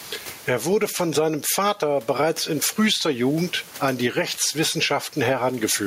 Er wurde von seinem Vater bereits in frühster Jugend an die Rechtswissenschaften herangeführt.